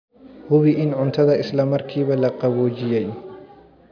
Hubi in cuntada isla markiiba la qaboojiyey.